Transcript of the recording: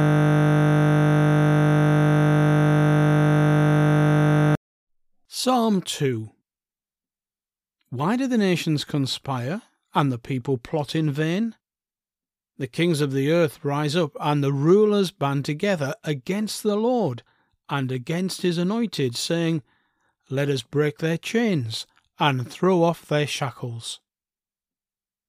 and Psalm 2 Why do the nations conspire and the people plot in vain? The kings of the earth rise up and the rulers band together against the Lord and against his anointed, saying, Let us break their chains and throw off their shackles.